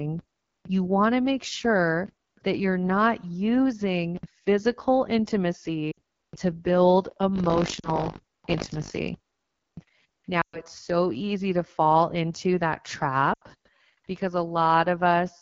you want to make sure that you're not using physical intimacy to build emotional intimacy. Now, it's so easy to fall into that trap because a lot of us